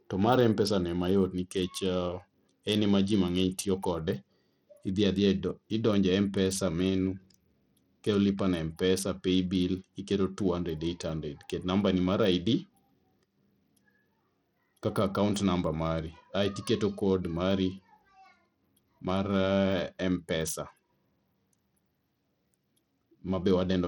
To mar Mpesa ni ema yot, nikech en ema ji mang'eny tiyomkode. Idhi adhiya e do, idonje Mpesa menu, iketo Lipa na Mpesa, paybill iketo two hundred eight hundred. Ket namba ni mar ID, kaka akaont number mari. Kaeti keto kod mari mar Mpesa, ma be wadendo